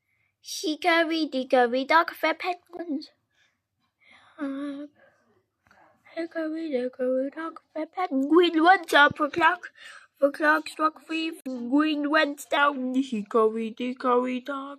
Hickory dickory dock, fat penguins. Uh, hickory dickory dock, fat penguin went up a clock. The clock struck three, the penguin went down. Hickory dickory dock.